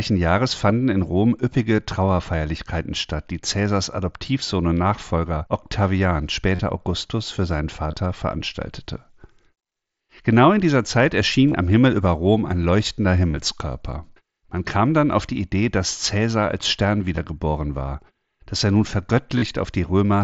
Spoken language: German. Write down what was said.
gleichen Jahres fanden in Rom üppige Trauerfeierlichkeiten statt, die Caesars Adoptivsohn und Nachfolger Octavian, später Augustus, für seinen Vater veranstaltete. Genau in dieser Zeit erschien am Himmel über Rom ein leuchtender Himmelskörper. Man kam dann auf die Idee, dass Cäsar als Stern wiedergeboren war, dass er nun vergöttlicht auf die Römer